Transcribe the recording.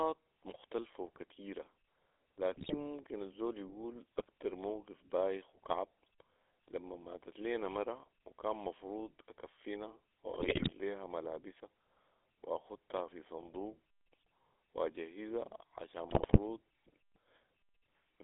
مختلفه وكتيره ، لكن ممكن الزول يقول اكتر موقف بايخ وكعب ، لما ماتت لينا مره وكان مفروض اكفنها واغير ليها ملابسها واختها في صندوق واجهزها عشان مفروض